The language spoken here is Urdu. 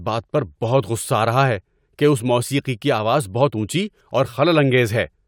بات پر بہت غصہ آ رہا ہے کہ اس موسیقی کی آواز بہت اونچی اور خلل انگیز ہے۔